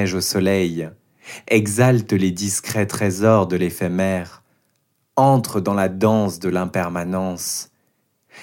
au soleil, exalte les discrets trésors de l'éphémère, entre dans la danse de l'impermanence,